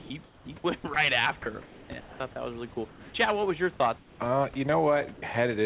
he went right after him. And yeah, I thought that was really cool. Chad, what was your thought? Uh, you know what? Headed